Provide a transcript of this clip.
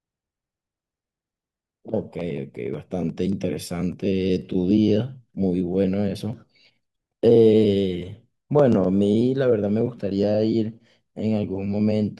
Ok, ok, bastante interesante tu día, muy bueno eso. Eh, bueno, a mí la verdad me gustaría ir en algún momento